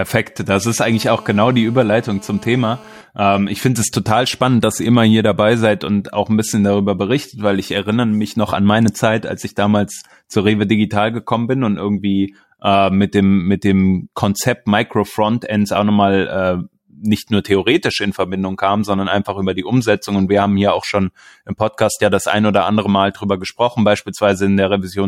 perfekt. Das ist eigentlich auch genau die Überleitung zum Thema. Ähm, ich finde es total spannend, dass ihr immer hier dabei seid und auch ein bisschen darüber berichtet, weil ich erinnere mich noch an meine Zeit, als ich damals zur Rewe Digital gekommen bin und irgendwie äh, mit dem mit dem Konzept Micro Frontends auch nochmal äh, nicht nur theoretisch in Verbindung kam, sondern einfach über die Umsetzung. Und wir haben hier auch schon im Podcast ja das ein oder andere Mal drüber gesprochen, beispielsweise in der Revision